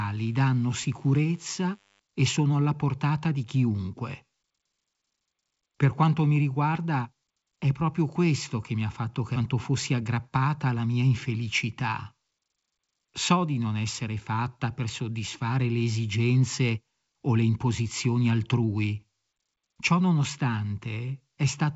danno sicurezza e sono alla portata di chiunque. Per quanto mi riguarda, è proprio questo che mi ha fatto quanto fossi aggrappata alla mia infelicità. So di non essere fatta per soddisfare le esigenze o le imposizioni altrui. Ciò nonostante, è stato